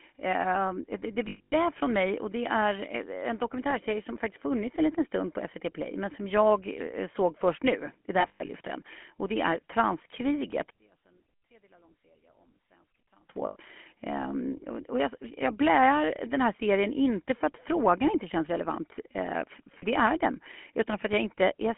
Eh, det, det blir ett blä från mig och det är eh, en dokumentärserie som faktiskt funnits en liten stund på SVT Play men som jag eh, såg först nu. Det är därför jag lyfter den. Och det är Transkriget. Det är alltså en tre delar lång serie om svensk transvård. Eh, och jag, jag bläar den här serien inte för att frågan inte känns relevant, eh, för det är den, utan för att jag inte är